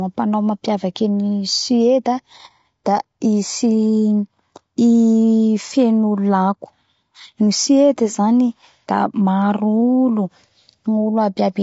amampanao mapiavaky any Sueda da i tsy da izy feno olo lako i Sueda zany da maro olo gnolo aby aby